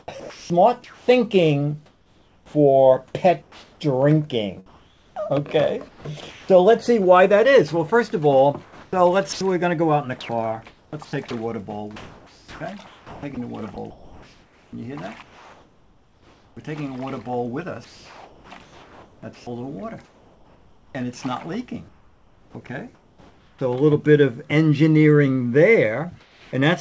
smart thinking for pet drinking. Okay, so let's see why that is. Well, first of all, so let's we're going to go out in the car. Let's take the water bowl with us. Okay, so we're taking the water bowl with us. Can you hear that? We're taking a water bowl with us that's full of water, and it's not leaking. Okay, so a little bit of engineering there, and that's